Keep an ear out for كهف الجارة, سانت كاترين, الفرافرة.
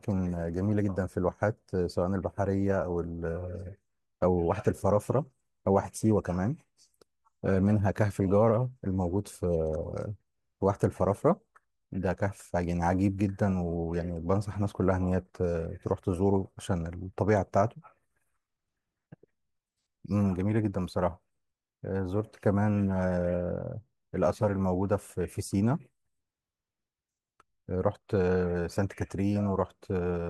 أماكن آه، جميلة جدا في الواحات آه، سواء البحرية أو ال... أو واحة الفرافرة أو واحة سيوة كمان آه، منها كهف الجارة الموجود في واحة الفرافرة ده كهف يعني عجيب جدا ويعني بنصح الناس كلها ان هي ت- تروح تزوره عشان الطبيعة بتاعته مم، جميلة جدا بصراحة آه، زرت كمان آه، الآثار الموجودة في في سينا آه، رحت آه، سانت كاترين ورحت آه،